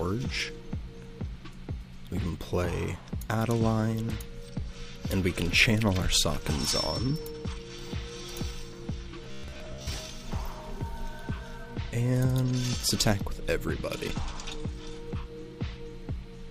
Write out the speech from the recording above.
Forge. We can play Adeline and we can channel our sockens on. And let's attack with everybody.